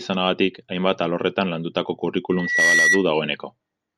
izanagatik, hainbat alorretan landutako curriculum zabala du dagoeneko.